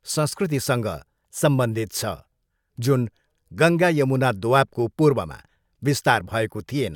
संस्कृतिसँग सम्बन्धित छ, जुन गङ्गा यमुना दोआबको पूर्वमा विस्तार भएको थिएन।